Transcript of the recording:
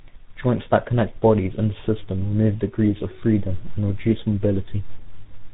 Joints that connect bodies in this system remove degrees of freedom and reduce mobility.